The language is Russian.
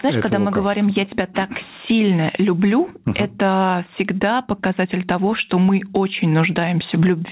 знаешь, когда лукавство. мы говорим «я тебя так сильно люблю», угу. это всегда показатель того, что мы очень нуждаемся в любви.